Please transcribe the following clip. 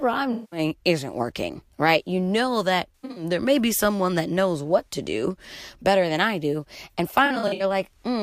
I'm doing isn't working right? You know that mm, there may be someone that knows what to do better than I do. And finally, you're like, mm,